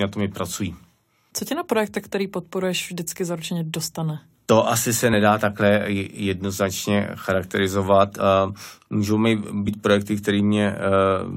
na tom i pracují. Co tě na projekty, který podporuješ, vždycky zaručeně dostane? To asi se nedá takhle jednoznačně charakterizovat. můžou mi být projekty, které mě eh,